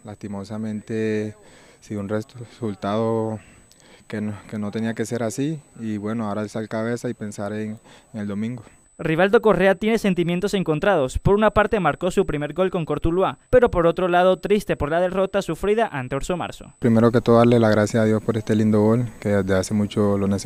lastimosamente sido un resultado que no, que no tenía que ser así y bueno, ahora alzar cabeza y pensar en el domingo. Rivaldo Correa tiene sentimientos encontrados. Por una parte marcó su primer gol con Cortuluá, pero por otro lado triste por la derrota sufrida ante Orso Marzo. Primero que todo darle la gracia a Dios por este lindo gol, que desde hace mucho lo